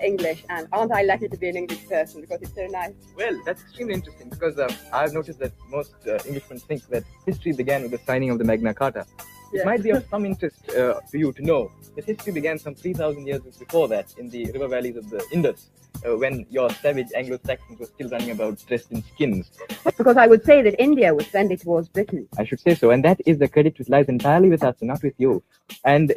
English, and aren't I lucky to be an English person because it's so nice? Well, that's extremely interesting because uh, I've noticed that most uh, Englishmen think that history began with the signing of the Magna Carta. Yes. It might be of some interest uh, to you to know that history began some 3,000 years before that in the river valleys of the Indus, uh, when your savage Anglo-Saxons were still running about dressed in skins. Because I would say that India was friendly towards Britain. I should say so, and that is the credit which lies entirely with us and not with you. And